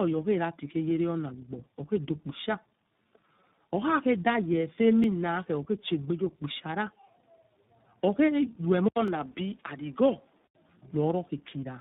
oya mati gheae olagbo oghe dokpisha okhageh da yefe emeh keh oyefe oghive rumoe. laba l ngwo notighekira